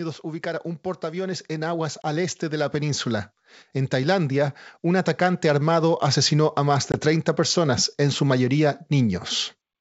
Unidos ubicara un portaaviones en aguas al este de la península. En Tailandia, un atacante armado asesinó a más de 30 personas, en su mayoría niños.